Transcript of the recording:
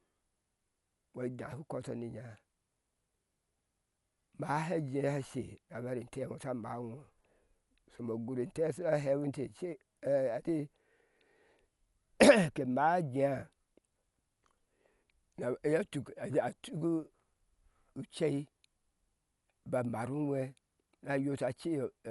iŋo ida shu kɔtɔ ni inyáá maha ajea sha she nabare ente ŋosha mawi iŋo shomo ogur ente sha he winte she ɛɛati ke máá a jea a iyotuk a tuk u cei ba mar uwhena yota ce